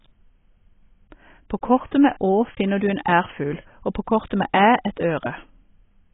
På kortet med Å, finner du en ærfugl, og på kortet med Æ et øre.